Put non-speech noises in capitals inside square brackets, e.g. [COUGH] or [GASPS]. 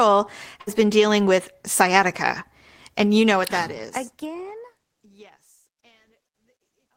daryl has been dealing with sciatica and you know what that [GASPS] is again Yes, and it's